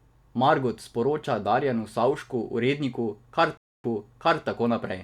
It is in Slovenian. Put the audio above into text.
Margot sporoča Darjanu Savšku, uredniku: "Kar tako naprej.